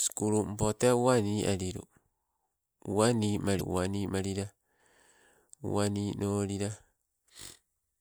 Skulumpo tee uwani alilu, uwanimalilu, uwanimalila, uwaninolila